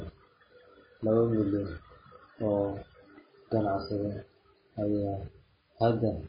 laba milyan oo ganacsade ayaa hadda